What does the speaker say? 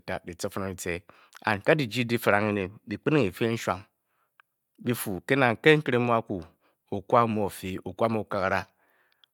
dyicoforong dyice a dyiji dyi-farang eme, byi-kpet ng efe nshwan byi-fin, ke na aku kpa kpa okwa o-mu ofi okwa mu okabara